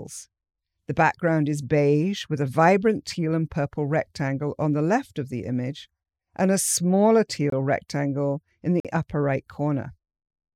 The background is beige with a vibrant teal and purple rectangle on the left of the image and a smaller teal rectangle in the upper right corner.